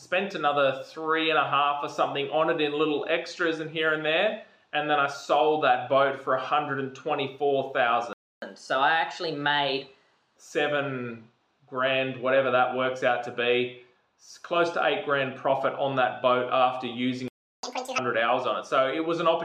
spent another three and a half or something on it in little extras and here and there. And then I sold that boat for 124,000. So I actually made seven grand, whatever that works out to be, close to eight grand profit on that boat after using it and putting 200 hours on it. So it was an